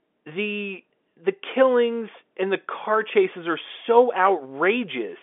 the the killings and the car chases are so outrageous.